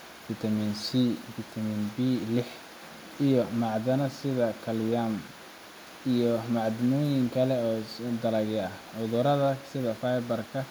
fitamiin si, fitamiin bii lix, iyo macdanaha sida kaaliyam iyo maaddooyinka kale ee la dagaalama cudurrada sida fiber-ka